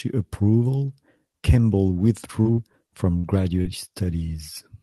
approval, Campbell withdrew from graduate studies.